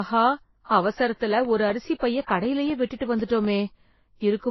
ஆஹா அவசரத்துல ஒரு அரிசி பைய கடையிலையே விட்டுட்டு வந்துட்டமே.